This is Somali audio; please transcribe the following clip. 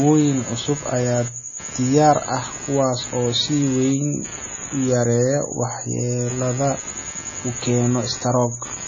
Daawooyin cusub ayaa diyaar ah kuwaas oo si weyn u yareeya waxyeelada uu keeno istaroog.